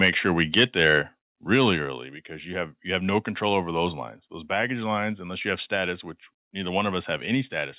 make sure we get there really early because you have you have no control over those lines those baggage lines unless you have status which neither one of us have any status